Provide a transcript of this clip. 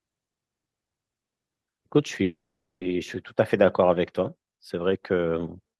Écoute, je suis, je suis tout à fait d'accord avec toi. C'est vrai que mmh,